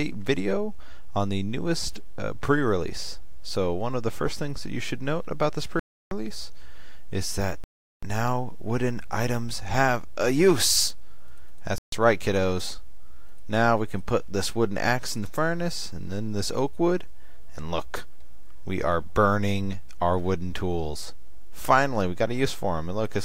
video on the newest uh, pre-release. So one of the first things that you should note about this pre-release is that now wooden items have a use! That's right kiddos. Now we can put this wooden axe in the furnace, and then this oak wood, and look, we are burning our wooden tools. Finally, we got a use for them, and look, it's